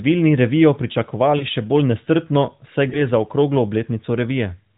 številni revijo pričakovali še bolj nestrpno, saj gre za okroglo obletnico revije.